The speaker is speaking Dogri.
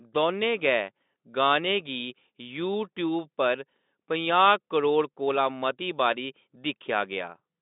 दौनें गै गानें गी यूट्यूब पर पंजाह् करोड़ कोला मती बारी दिक्खेआ गेआ।